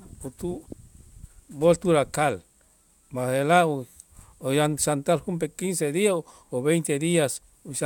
pät'ä' b'ol tulakal, b'aje'laj u- uyan xantal junp'ee quince días o veinte días